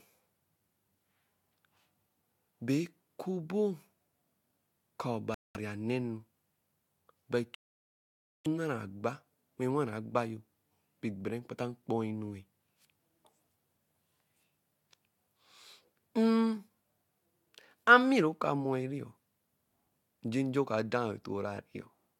baekobo ko obari wanenu bae chu nara agba wena agbayo bae bere mpata kpo anu eh, ami ra ka moi njenje oka da otoo rah